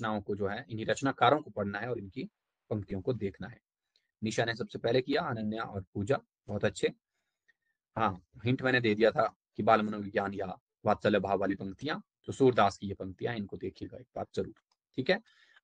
रचनाओं को जो है इन्हीं रचनाकारों को पढ़ना है और इनकी पंक्तियों को देखना है निशा ने सबसे पहले किया अनन्या और पूजा बहुत अच्छे हाँ हिंट मैंने दे दिया था कि बाल मनोविज्ञान या वात्सल्य भाव वाली पंक्तियां तो सूरदास की ये पंक्तियां इनको देखिएगा एक बार जरूर ठीक है